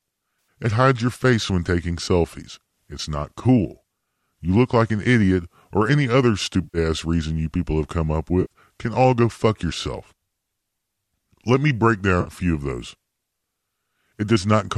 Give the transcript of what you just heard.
It hides your face when taking selfies. It's not cool. You look like an idiot, or any other stupid ass reason you people have come up with can all go fuck yourself. Let me break down few of those. It does not